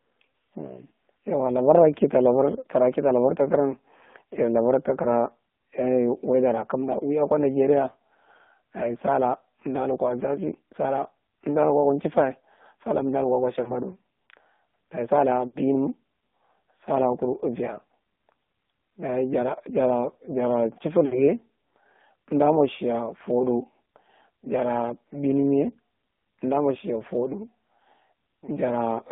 yauwa labara kata labana sora kata labar takaran, ita labar takara yanayi uiaidara kamda ui akwa nijeriya salaka amda lukwa zafi, salaka amda lukwa akwa nchifa, salaka amda lukwa akwa shambaɗu. dayi sala binam, sala kuru avaya, dayi jara jara nchitda nda ga ye amda mwa shiya foɗu, jara binam ye amda mua shiya fodu, jara